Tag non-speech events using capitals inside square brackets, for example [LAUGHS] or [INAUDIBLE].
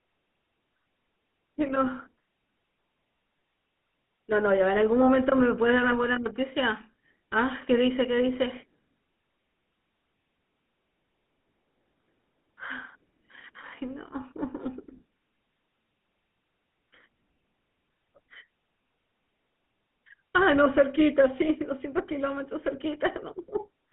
Ay, No, no, no, ya en algún momento me puedes dar una buena noticia. Ah, ¿qué dice? ¿Qué dice? Ay, no. [LAUGHS] Ah, no, cerquita, sí, 200 kilómetros cerquita, no.